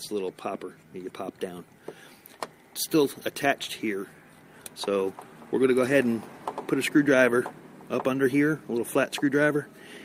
a little popper you pop down. It's still attached here, so we're going to go ahead and put a screwdriver up under here, a little flat screwdriver,